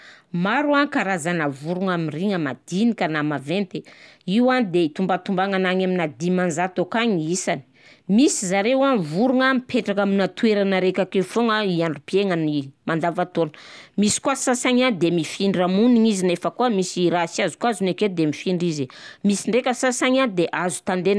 Maro an karazagna vorogna miriagna madinika na maventy, io an de tombatombanagna agny amina dimanjato akagny isany, misy zareo an vorogna mipetraka amina toeragna araiky akeo foana i androm-piagnany mandavan-taona, misy koà sasany an de mifindra monina izy nefa koà misy raha tsy azonkazony akeo de mifindra izy, misy ndraika sasagny a de azo tandenan'ny